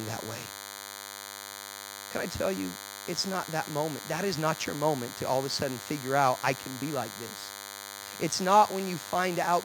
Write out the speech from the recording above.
that way. Can I tell you, it's not that moment. That is not your moment to all of a sudden figure out, I can be like this. It's not when you find out